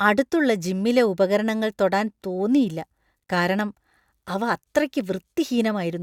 അടുത്തുള്ള ജിമ്മിലെ ഉപകരണങ്ങൾ തൊടാൻ തോന്നിയില്ല , കാരണം അവ അത്രക്ക് വൃത്തിഹീനമായിരുന്നു.